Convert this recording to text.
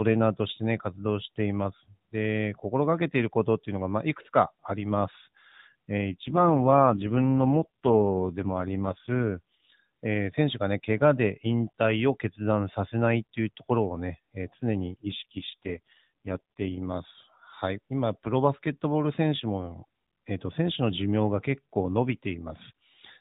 レーナーとしてね、活動しています。で、心がけていることっていうのが、まあ、いくつかあります。えー、一番は自分のモットーでもあります。えー、選手がね、怪我で引退を決断させないというところをね、えー、常に意識してやっています。はい。今、プロバスケットボール選手も、えっ、ー、と、選手の寿命が結構伸びています。